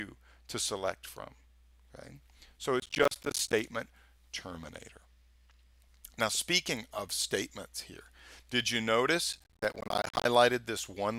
to select from. Okay? So it's just the statement terminator. Now, speaking of statements here, did you notice that when I highlighted this one